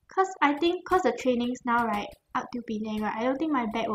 cause I think cause the trainings now right up till penang right I don't think my back will